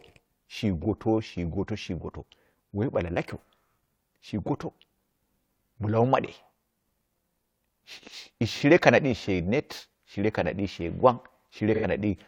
shi goto, shi goto, shi goto waiyi bula lakin shi goto, bɨlawu maɗe, shi shi she neet shire kanadi she gwang shire kanadi,